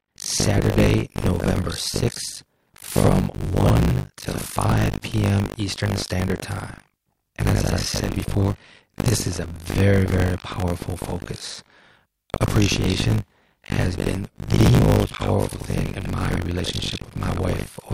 Saturday, November 6th from 1 to 5 p.m. Eastern Standard Time. And as I said before, this is a very, very powerful focus. Appreciation has been the most powerful thing in my relationship with my wife